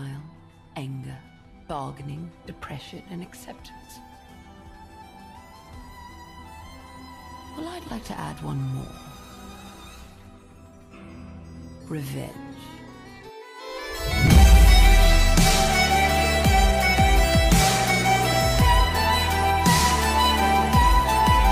anger, bargaining, depression, and acceptance. Well, I'd like to add one more. Revenge.